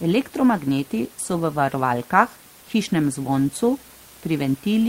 Elektromagneti so v varovalkah, hišnem zvoncu, pri ventilih,